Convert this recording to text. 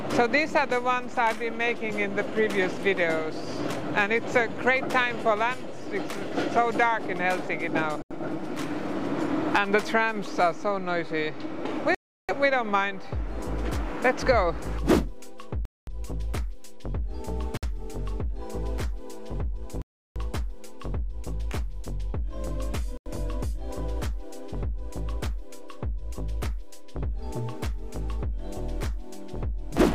So these are the ones I've been making in the previous videos. And it's a great time for lamps. It's so dark in Helsinki now. And the trams are so noisy. We, we don't mind. Let's go.